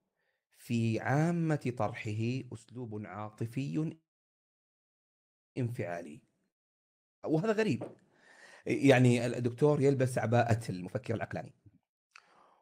في عامه طرحه اسلوب عاطفي انفعالي وهذا غريب يعني الدكتور يلبس عباءه المفكر العقلاني